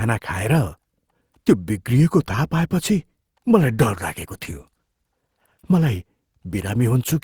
खाना खाएर त्यो बिग्रिएको थाहा पाएपछि मलाई डर लागेको थियो। मलाई बिरामी हुन्छु